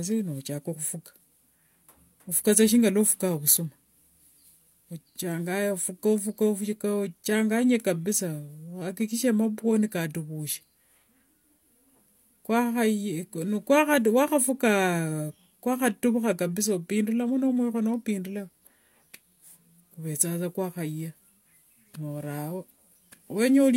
nochaka khufuka, ofukasa shinga luofukanga vusuma. Ochanga ofuka ofuka ochanganyie kabisa wakikisie mabwoni katuvushe. Wskhaya nikwakha wakhafuka, kwakhatuvukha kabisa nopindulamo nomwikho nopindulamo. Kuvethasa kwakhaya norao. Wenya